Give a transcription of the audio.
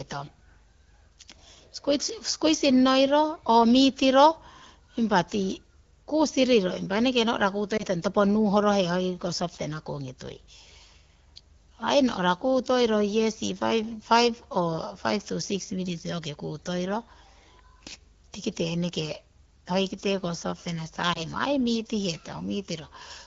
squesing noiro homitiro hoóku sinro impah nora kutoiro topo nuhorohe oiko softener kugitui. Ho aii norah kutoiro yesi five o six minits hoki kutoiro tiki teh oikite sofener sahiro aii mohetong. Mitiro